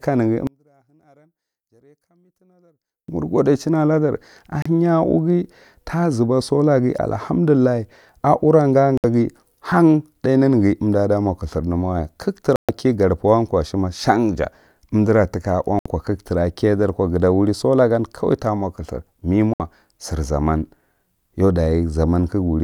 ka neghi umdiraa han are jarye tabi tina dar mur godechin ar ladar a hinya aughi ta zuba solaghi allahamdulla aura ghagaghi han tha neneghi umd da mo kthurne amawa ka ngha trara ki gahifuwan ko shima sham ja umdura tika auwanko ka ngha trara kiya dar da ko nghata wuri sola gan kawai tamo kuthaurar memawa sir zaman, yau daye zaman ka ngha wurighi